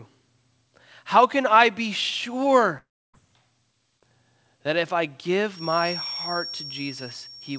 How can I be sure that if I give my heart to Jesus, he will give